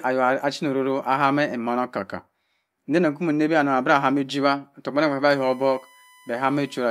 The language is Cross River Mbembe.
ayok pachinna ororo be yami emmana okka-okka nda onnon kọmo ra bi onnon ahami ajiwa ottoku kpanankpa to oho be koọbọk bẹ hami ejora